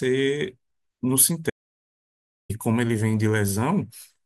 ser no sintético. E como ele vem de lesão,